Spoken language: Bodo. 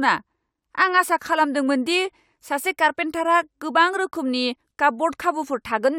आं आसा खालामदोंमोन दि सासे कारपेन्टारहा गोबां रोखोमनि कापब'र्ड खाबुफोर थागोन